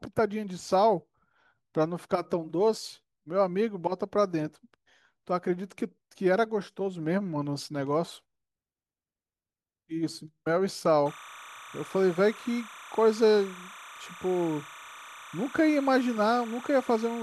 pitadinha de sal pra não ficar tão doce. Meu amigo, bota pra dentro. Tu acredita que, que era gostoso mesmo, mano, esse negócio? Isso, mel e sal. Eu falei, velho, que coisa, tipo, nunca ia imaginar, nunca ia fazer um